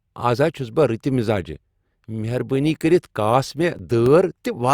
از ہا چھس بہٕ رٔتہِ مزاجہٕ۔ مہربٲنی کاس مےٚ دٲر تہِ